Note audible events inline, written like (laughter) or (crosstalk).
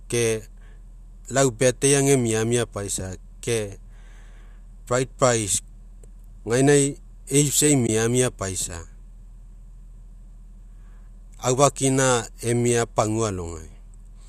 Ke alu (unintelligible) age miamia paisa, ke (unintelligible) gainai isai miamia paisa afakina emia pagua alogai,